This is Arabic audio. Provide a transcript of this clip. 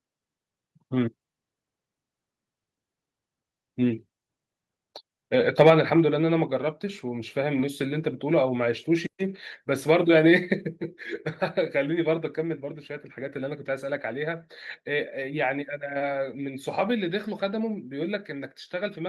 مم. مم. طبعا الحمد لله ان انا ما جربتش ومش فاهم نص اللي انت بتقوله او ما عشتوش بس برضو يعني خليني برضو اكمل برضو شويه الحاجات اللي انا كنت عايز اسالك عليها إيه- إيه يعني انا من صحابي اللي دخلوا خدموا بيقول لك انك تشتغل في